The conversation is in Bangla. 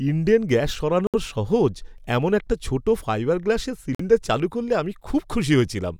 ইণ্ডেন গ্যাস সরানো সহজ এমন একটা ছোট ফাইবার গ্লাসের সিলিণ্ডার চালু করলে আমি খুব খুশি হয়েছিলাম।